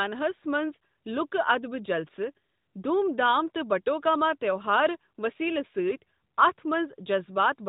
منٛز لوکہٕ ادبٕہ جلسٕہ، دوٗم دھام تٕہ بٹوکاما تیوٚہار وٕسیٖلٕہ سٕتی اَتھ مٕنٛز جذبات